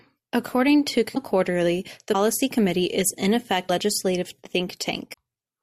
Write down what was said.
According to Quarterly", "the Policy Committee is in effect legislative think tank.